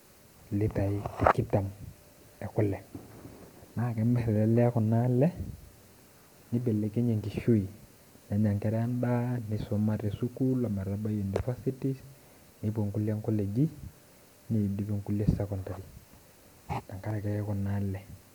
ilitai tikitam ekule. Na kemir ele lee kuna ale, nibelekenyie enkishui, nenya nkera endaa, nisuma tesukuul ometabai Universities, nepuo nkulie nkoleji, nidip inkulie secondary. Tenkaraki ake kuna ale.